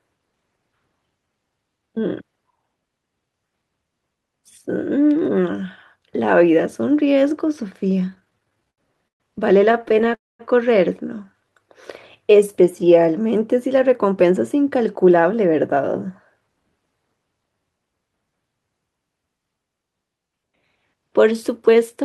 Mm, s- mm, La vida es un riesgo, Sofía. Vale la pena correr, ¿no? Especialmente si la recompensa es incalculable, ¿verdad? Por supuesto,